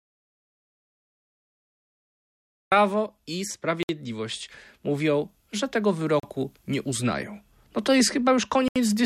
Prawo i Sprawiedliwość mówią, że tego wyroku nie uznają. No to jest chyba już koniec